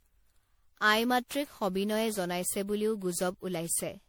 আইমাতৃক সবিনয়ে জনাইছে বুলিও গুজৱ ওলাইছে